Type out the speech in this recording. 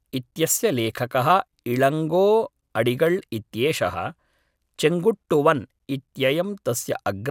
इत्यस्य लेखकः इळङ्गो अडिगळ् इत्येषः, चेङ्गुट्टुवन् इत्ययं तस्य